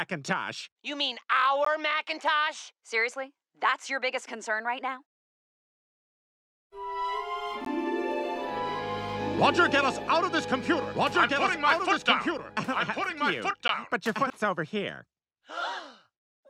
Macintosh. You mean our Macintosh? Seriously? That's your biggest concern right now? Roger, get us out of this computer! I'm putting my foot down! That's cute. But your foot's over here